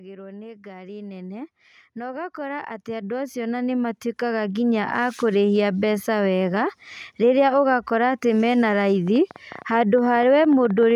ĩgeragĩrwo nĩ ngari nene. Na ũgakora atĩ andũ acio ona nĩ matuĩkaga nginya a kũrĩhia mbeca wega, rĩrĩa ũgakora atĩ mena raithi, handũ ha we mũndũ